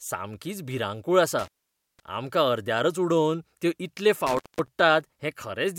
सामकीच भिरांकूळ आसा! आमकां अर्द्यारच उडोवन त्यो इतले मोडटात हें खरेंच